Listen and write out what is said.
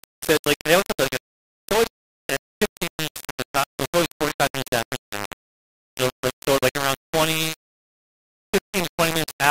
it's said, like they always have like a, it's always at 15 minutes to the top, so it's always 45 minutes after the hour. It'll like so like around 20, 15 to 20 minutes